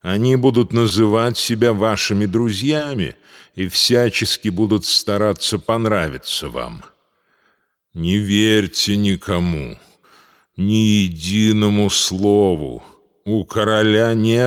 Они будут называть себя вашими друзьями и всячески будут стараться понравиться вам. Не верьте никому, ни единому слову. У короля нет